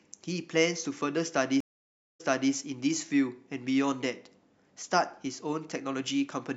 he plans to further studies in this field and beyond that start his own technology company